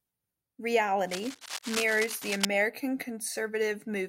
"Real"ity, mirrors the American conservative